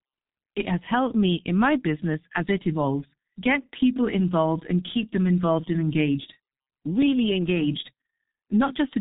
It has helped me in my business as it evolves, get people involved and keep them involved and engaged. Really engaged. Not just to